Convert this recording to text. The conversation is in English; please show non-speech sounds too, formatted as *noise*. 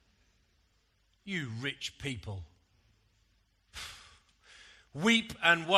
you rich people. *sighs* Weep and